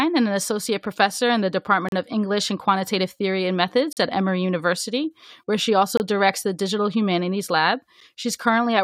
an associate professor in the Department of English and Quantitative Theory and Methods at Emory University, where she also directs the Digital Humanities Lab. She's currently at